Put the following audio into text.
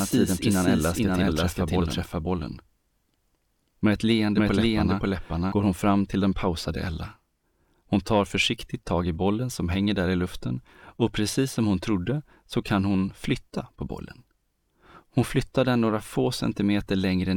tiden precis innan Ella ska till och träffa bollen. Med ett leende på läpparna går hon fram till den pausade Ella. Hon tar försiktigt tag i bollen som hänger där i luften och precis som hon trodde så kan hon flytta på bollen. Hon flyttar den några få centimeter längre